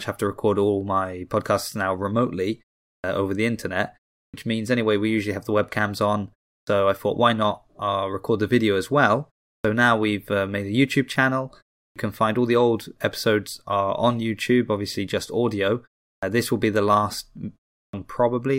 have to record all my podcasts now remotely over the internet which means anyway we usually have the webcams on. So I thought, why not uh, record the video as well? So now we've uh, made a YouTube channel. You can find all the old episodes are uh, on YouTube, obviously just audio. Uh, this will be the last one probably